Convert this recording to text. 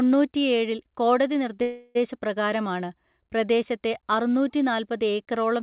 തൊണ്ണൂറ്റിയേഴിൽ കോടതി നിർദേശപ്രകാരമാണ് പ്രദേശത്തെ അറുന്നൂറ്റിനാൽപ്പത് ഏക്കറോളം